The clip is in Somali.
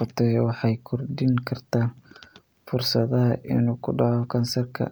noqotee, waxay kordhin kartaa fursada inuu ku dhaco kansarka